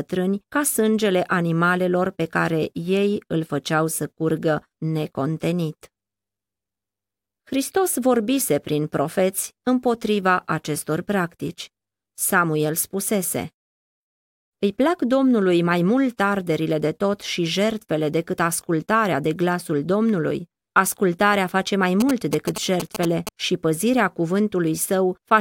bătrâni ca sângele animalelor pe care ei îl făceau să curgă necontenit. Hristos vorbise prin profeți împotriva acestor practici. Samuel spusese, Îi plac Domnului mai mult arderile de tot și jertfele decât ascultarea de glasul Domnului Ascultarea face mai mult decât jertfele și păzirea cuvântului său